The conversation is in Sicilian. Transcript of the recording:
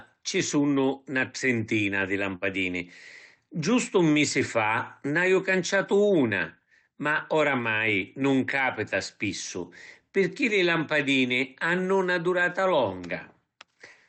ci sunnu na trintina di lampadini. Giustu ‘n misi fa n’aju canciatu una, ma oramai nun capita spissu pirchì li lampadini hannu na durata longa.